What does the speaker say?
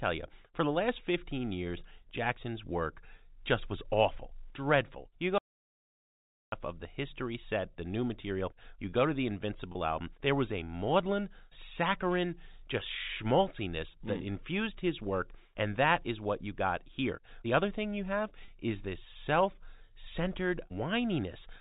tell you, for the last 15 years, Jackson's work just was awful. Dreadful. You go half of the history set, the new material, you go to the Invincible album, there was a maudlin, saccharine, just schmaltziness that mm. infused his work, and that is what you got here. The other thing you have is this self centered whininess